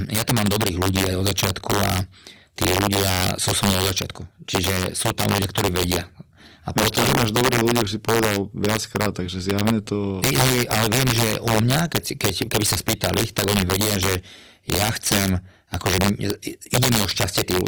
ja tam mám dobrých ľudí aj od začiatku a tí ľudia sú so mnou od začiatku. Čiže sú tam ľudia, ktorí vedia. A potom... to, že máš dobrých ľudí, už si povedal viackrát, takže zjavne to... No, ale viem, že u mňa, keď, keď, keby sa spýtali, ich, tak oni vedia, že ja chcem, akože ide mi o šťastie tých